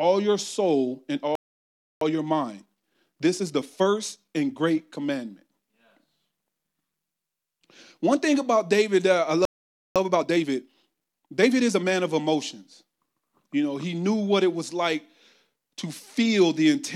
all your soul and all your mind this is the first and great commandment one thing about David that I love about David, David is a man of emotions. You know, he knew what it was like to feel the